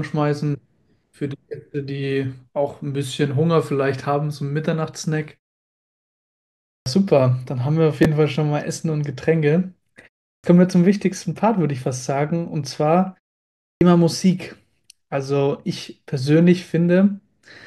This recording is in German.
schmeißen für die Gäste, die auch ein bisschen Hunger vielleicht haben, so ein Mitternachtssnack. super. Dann haben wir auf jeden Fall schon mal Essen und Getränke. kommen wir zum wichtigsten Part, würde ich fast sagen, und zwar Thema Musik. Also ich persönlich finde